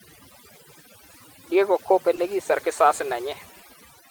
Diego-kobe ne kisor kizazi nenyi.